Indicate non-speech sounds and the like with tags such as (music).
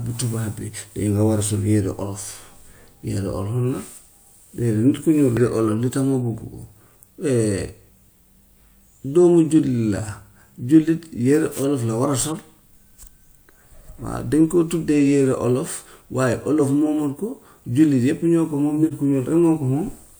bu tubaab bi, dañoo war a sol yére olof, yére olof nag. (noise) Yow nit ku ñuul yére olof lu tax mu buggu ko (hesitation) doomu jullit la, jullit yére olof la war a sol. Waa dañ koo tuddee yére olof waaye olof moomut ko jullit yëpp ñoo ko moom, nit ku ñuul rek ñoo ko moom.